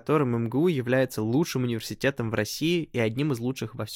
которым МГУ является лучшим университетом в России и одним из лучших во всем